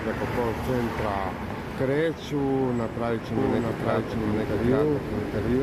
preko pol centra kreću, napravit ćemo neki kratak intervju